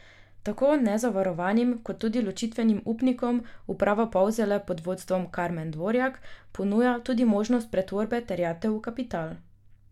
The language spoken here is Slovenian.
Tako nezavarovanim kot tudi ločitvenim upnikom uprava Polzele pod vodstvom Karmen Dvorjak ponuja tudi možnost pretvorbe terjatev v kapital.